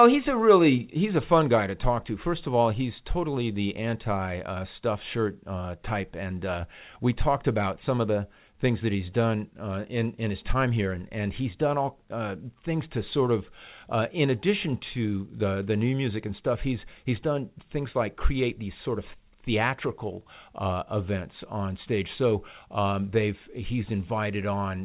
he's a really he's a fun guy to talk to. First of all, he's totally the anti uh, stuff shirt type, and we talked about some of the things that he's done uh, in in his time here, and and he's done all uh, things to sort of, uh, in addition to the the new music and stuff, he's he's done things like create these sort of theatrical uh, events on stage. So um, they've he's invited on